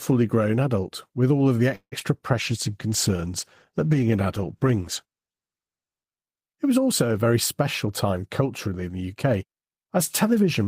fully grown adult with all of the extra pressures and concerns that being an adult brings. It was also a very special time culturally in the UK, as television